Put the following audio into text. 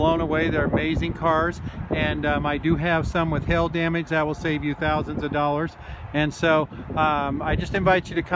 away they're amazing cars and um, I do have some with hail damage that will save you thousands of dollars and so um, I just invite you to come